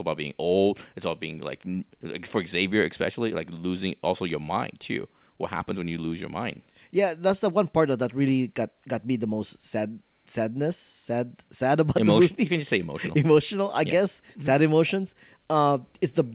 about being old. It's all being like, like for Xavier especially, like losing also your mind too. What happens when you lose your mind? Yeah, that's the one part of that really got got me the most sad sadness, sad, sad about Emotion- the movie. You can just say emotional. Emotional, I Yeah. guess. Mm-hmm. Sad emotions. Uh, it's the